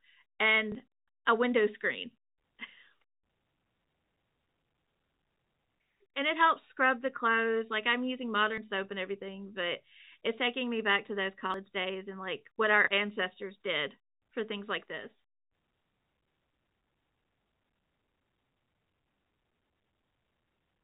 and a window screen. And it helps scrub the clothes. Like I'm using modern soap and everything, but it's taking me back to those college days and like what our ancestors did for things like this.